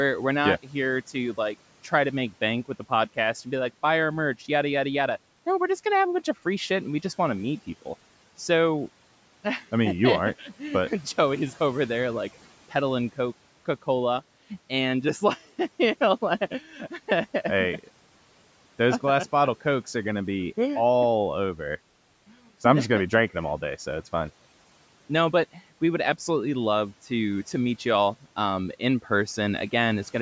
We're, we're not yeah. here to like try to make bank with the podcast and be like, buy our merch, yada, yada, yada. No, we're just going to have a bunch of free shit and we just want to meet people. So. I mean, you aren't, but. Joey's over there like peddling Coca-Cola and just like, you know, like... hey, those glass bottle cokes are going to be all over because I'm just going to be drinking them all day, so it's fine. No, but we would absolutely love to to meet y'all um, in person. Again, it's going to